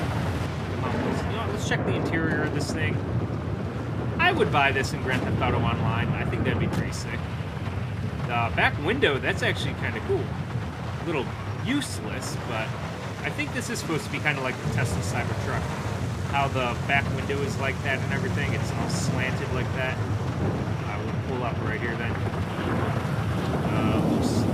check the interior of this thing. I would buy this in Grand Theft Auto Online. I think that'd be pretty sick. The back window, that's actually kind of cool. A little useless, but I think this is supposed to be kind of like the Tesla Cybertruck. How the back window is like that and everything. It's all slanted like that. I will pull up right here then. Uh,